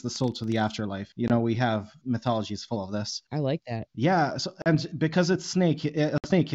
the soul to the afterlife. You know, we have mythologies full of this. I like that. Yeah. So, and because it's snake, a snake,